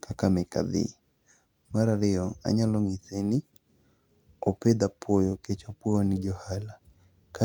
kaka meka dhi. Mar ariyo, anyalo nyise ni opidh apuoyo nikech apuoyo nigi ohala,